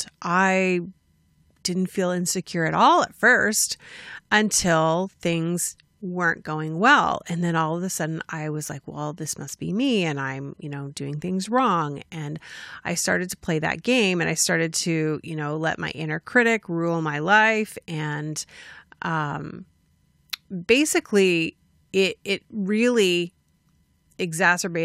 I didn't feel insecure at all at first until things weren't going well. And then all of a sudden I was like, well, this must be me and I'm, you know, doing things wrong. And I started to play that game and I started to, you know, let my inner critic rule my life. And um, basically, it, it really exacerbated